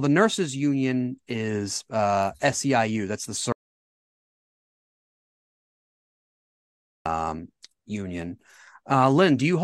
the nurses' union is uh, SEIU. That's the service. um, union. Uh, Lynn, do you